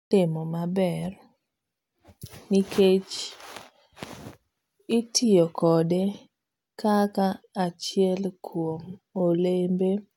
timo maber nikech itiyo kode kaka achiel kuom olembe